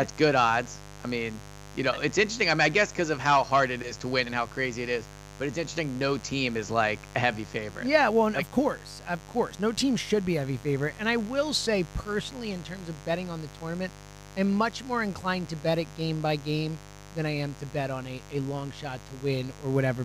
that's good odds. I mean, you know, it's interesting. I mean, I guess because of how hard it is to win and how crazy it is. But it's interesting. No team is like a heavy favorite. Yeah, well, like, of course, of course, no team should be a heavy favorite. And I will say, personally, in terms of betting on the tournament, I'm much more inclined to bet it game by game than I am to bet on a, a long shot to win or whatever.